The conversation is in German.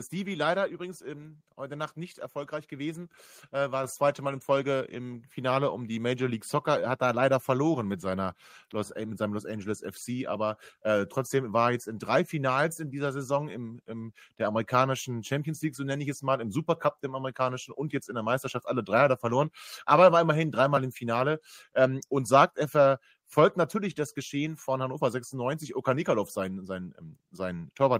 Stevie leider übrigens in, heute Nacht nicht erfolgreich gewesen. Äh, war das zweite Mal in Folge im Finale um die Major League Soccer. Er hat da leider verloren mit, seiner Los, äh, mit seinem Los Angeles FC. Aber äh, trotzdem war jetzt in drei Finals in dieser Saison im, im, der amerikanischen Champions League, so nenne ich es mal, im Supercup, dem amerikanischen und jetzt in der Meisterschaft. Alle drei hat er verloren. Aber er war immerhin dreimal im Finale ähm, und sagt, er ver folgt natürlich das Geschehen von Hannover 96. Oka Nikolov, sein, sein, ähm, sein